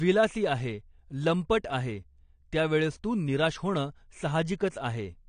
विलासी आहे, लंपट आहे, त्यावेळेस तू निराश होणं साहजिकच आहे.